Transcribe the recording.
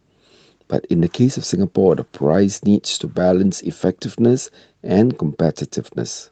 but in the case of Singapore all the price needs to balance effectiveness and competitiveness